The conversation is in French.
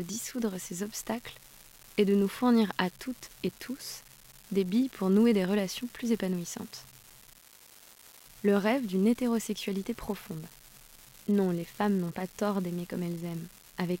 dissoudre ces obstacles et de nous fournir à toutes et tous des billes pour nouer des relations plus épanouissantes. Le rêve d'une hétérosexualité profonde. Non, les femmes n'ont pas tort d'aimer comme elles aiment, avec